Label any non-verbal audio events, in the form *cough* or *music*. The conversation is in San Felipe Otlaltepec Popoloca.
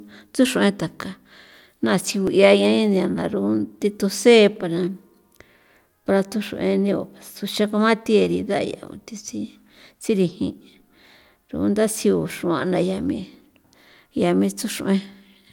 tsuxr'uen taka na sigu'ia ya aro thi tusee *noise* para tuxrꞌuen ni o xema kathi herida tayao thi sirinjin rugunda sigu xruan na ya me ya me tsuxr'uen.